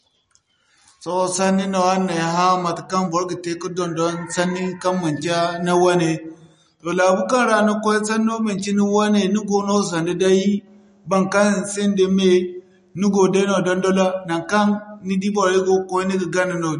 Sohõ sanni no araŋ na ay hã matekaŋ bor ga te ka dondon sanni kaŋ manci ni wane. Toh laabu kaŋ ra ni koy sanno manci ni wane ni go no sane day, baŋkaŋ sinda mey, ni go day no dondola naŋkaŋ ni di boray go koy ni ga gana no.